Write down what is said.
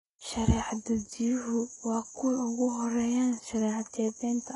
Sharci-dajiyayaashu waa kuwa ugu horreeya sharci-jebinta